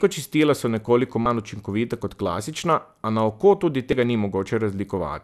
čistila so nekoliko manj učinkovita kot klasična, a na oko tudi tega ni mogoče razlikovati.